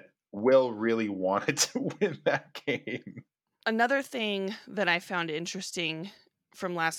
Will really wanted to win that game. Another thing that I found interesting from last